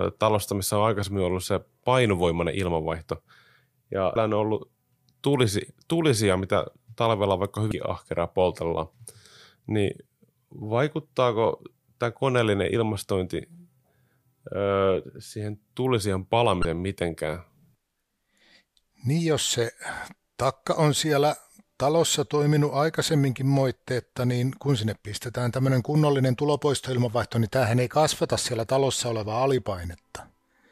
talosta, missä on aikaisemmin ollut se painovoimainen ilmanvaihto. Ja on ollut tulisi, tulisia, mitä talvella vaikka hyvinkin ahkeraa poltella. Niin vaikuttaako tämä koneellinen ilmastointi ö, siihen tulisijan palamiseen mitenkään? Niin, jos se takka on siellä talossa toiminut aikaisemminkin moitteetta, niin kun sinne pistetään tämmöinen kunnollinen tulopoistoilmanvaihto, niin tämähän ei kasvata siellä talossa olevaa alipainetta.